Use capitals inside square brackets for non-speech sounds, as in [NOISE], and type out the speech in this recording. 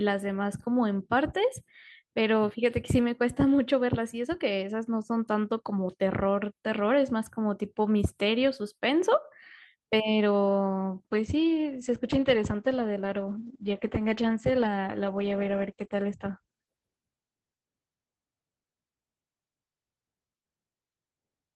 las demás como en partes, pero fíjate que sí me cuesta [LAUGHS] mucho verlas y eso que esas no son tanto como terror, terror, es más como tipo misterio, suspenso, pero pues sí, se escucha interesante la del aro, ya que tenga chance la, la voy a ver a ver qué tal está.